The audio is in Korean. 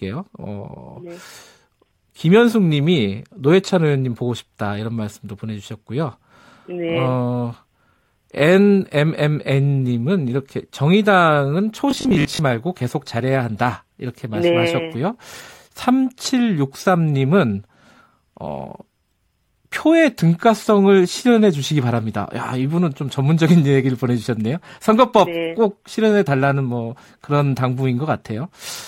어. 네. 김현숙 님이 노회찬 의원님 보고 싶다 이런 말씀도 보내 주셨고요. 네. 어, NMMN님은 이렇게 정의당은 초심 잃지 말고 계속 잘해야 한다 이렇게 네. 말씀하셨고요. 네. 3763님은 어, 표의 등가성을 실현해 주시기 바랍니다. 야, 이분은 좀 전문적인 얘기를 보내주셨네요. 선거법 네. 꼭 실현해 달라는 뭐 그런 당부인 것 같아요.